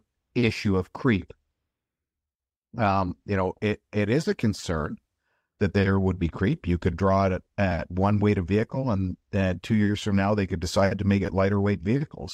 issue of creep um, you know it, it is a concern that there would be creep you could draw it at, at one weight of vehicle and uh, two years from now they could decide to make it lighter weight vehicles